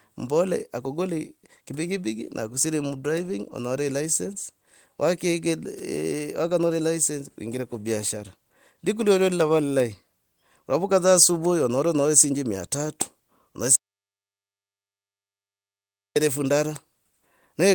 Mbole akugule kibigibigi nakusire mudriving anyole licence, wakeka. eeh wakanyola licence wingire ku biashara lidiku iyolo lilava lilahi. Oravuka dza asubuhi onyore nyore dzishingi mia tatu. onyore eretu. ndara. niyo